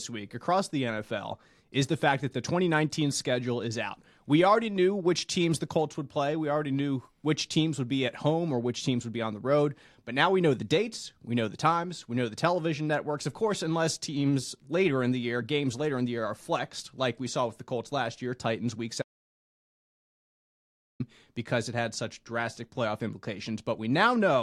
week across the NFL is the fact that the 2019 schedule is out. We already knew which teams the Colts would play. We already knew which teams would be at home or which teams would be on the road. But now we know the dates, we know the times, we know the television networks. Of course, unless teams later in the year, games later in the year are flexed, like we saw with the Colts last year. Titans week because it had such drastic playoff implications. But we now know